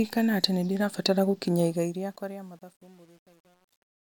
ririkana atĩ nĩ ndĩrabatara gũkinyia igai rĩakwa rĩa mathabu ũmũthĩ thaa ithano cia